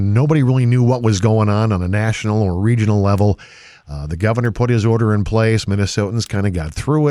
nobody really knew what was going on on a national or regional level. Uh, the governor put his order in place. Minnesotans kind of got through